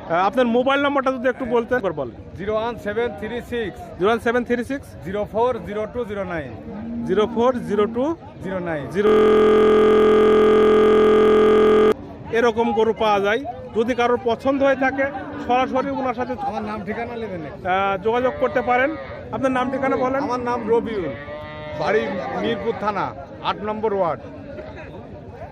আপনার মোবাইল নম্বরটা যদি একটু বলতে বলেন zero one seven three six zero one seven three six zero four zero two zero nine zero four zero two zero nine zero এরকম গরু পাওয়া যায় যদি কারোর পছন্দ হয়ে থাকে সরাসরি ওনার সাথে আমার নাম ঠিকানা নেবেন যোগাযোগ করতে পারেন আপনার নাম ঠিকানা বলেন আমার নাম রবিউল বাড়ি মিরপুর থানা আট নম্বর ওয়ার্ড